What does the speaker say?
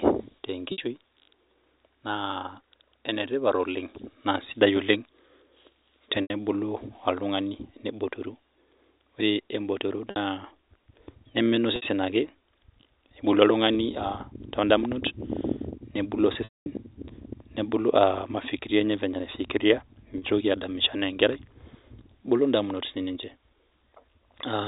tengishui naa kisidai oleng ore ebotoro neme enosesen ake kebulu oltung'ani too idamunot, nebulu osesen nebulu mafikiri enyanak venye naifikireia mitoki adamisho enaa enkerai nebulu idamunok sii niche,